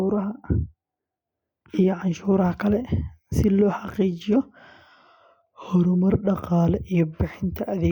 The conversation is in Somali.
iyo cashuuraha kale si loo xaqiijiyo horumar dhaqaale iyo bixinta